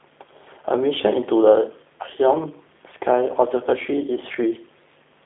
admission into the Ion Sky observatory is free